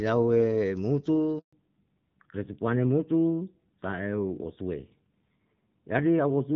ilauwe mutu retupuwane mutu tae otuwe. jadi au